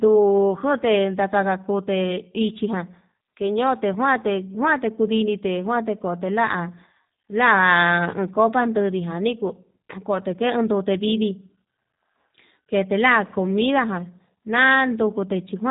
ndun jote kakadakute, ichijan keñote njuante njuante kudinite njuante kote la'a la'a copa ndune njota nii kutenke kutevi, vidii ketela comida jan nandukute chí